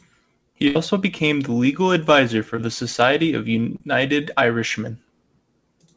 He also became the legal adviser of the Society of the United Irishmen.